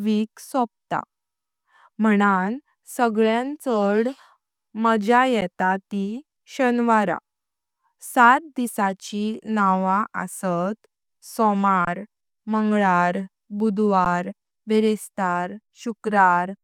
विक सॉपता मनन सगळ्यान चड़ माझा येता ती शनवार। सात दिवसांची नावा आसत - सोमार, मंगळार, बुध्वार, बेरस्तार, शुक्रार,